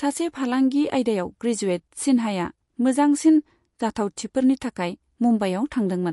सासे फालांगि आयदायाव ग्रेजुएत, सिन्हाया मोजोंसिन जाथावथिफोरनि थाखाय मुम्बाइयाव थांदोंमोन।